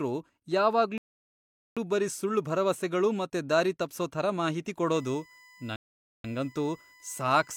ಯಾವಾಗ್ಲೂ ಬರೀ ಸುಳ್ಳ್ ಭರವಸೆಗಳು ಮತ್ತೆ ದಾರಿತಪ್ಸೋ ಥರ ಮಾಹಿತಿ ಕೊಡೋದು.. ನಂಗಂತೂ ಸಾಕ್